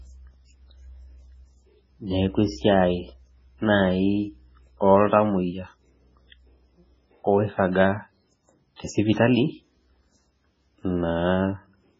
Niaku esiai naji oltamoyiak oiraga tesipitali naa